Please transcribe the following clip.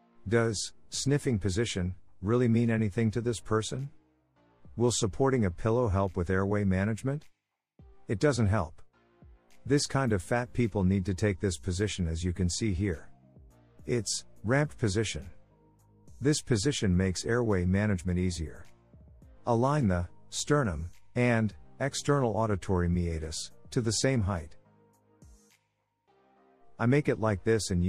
Does sniffing position really mean anything to this person? Will supporting a pillow help with airway management? It doesn't help. This kind of fat people need to take this position as you can see here. It's ramped position. This position makes airway management easier. Align the sternum and external auditory meatus to the same height. I make it like this and